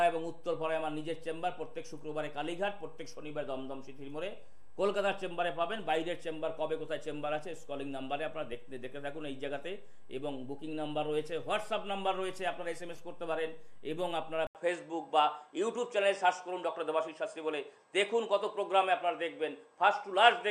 এবং উত্তরপাড়ায় আমার নিজের চেম্বার প্রত্যেক শুক্রবারে কালীঘাট প্রত্যেক শনিবার দমদম শিথির মোড়ে কলকাতার চেম্বারে পাবেন বাইরের চেম্বার কবে কোথায় চেম্বার আছে স্কলিং নাম্বারে আপনারা দেখতে দেখে থাকুন এই জায়গাতে এবং বুকিং নাম্বার রয়েছে হোয়াটসঅ্যাপ নাম্বার রয়েছে আপনারা এস এম এস করতে পারেন এবং আপনারা ফেসবুক বা ইউটিউব চ্যানেলে সার্চ করুন ডক্টর দেবাশিস শাস্ত্রী বলে দেখুন কত প্রোগ্রামে আপনারা দেখবেন ফার্স্ট টু লাস্ট